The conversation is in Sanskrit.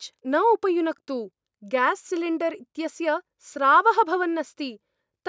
न उपयुनक्तु। ग्यास् सिलिण्डर् इत्यस्य स्रावः भवन्नस्ति,